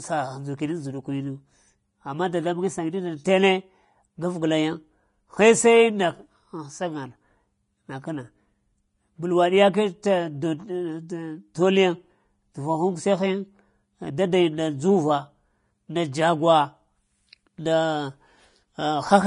sa amma, dadambuŋwe sanənita ŋ tene gafglayiŋ hesee nda sagaŋaɗa, na kana, gluwa ɗiyaket to liyiŋ tə vogh'ŋ kushehiyiŋ, dadayiŋ nda zuva nda dzagwa, nda ah-ah